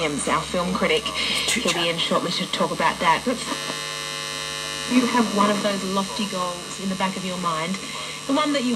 Williams, our film critic. He'll be in shortly to talk about that. But you have one of those lofty goals in the back of your mind, the one that you